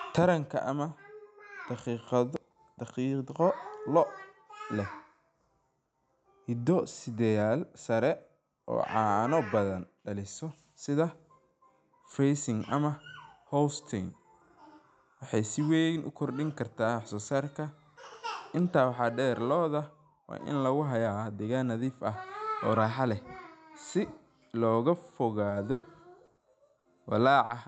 ah, daqiiqo loo leh oo caano badan, waxeey si weyn ukrdinkarta wax soo